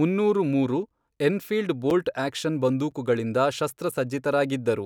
ಮೂನ್ನೂರು ಮೂರು, Enfield bolt action ಬಂದೂಕುಗಳಿಂದ ಶಸ್ತ್ರಸಜ್ಜಿತರಾಗಿದ್ದರು.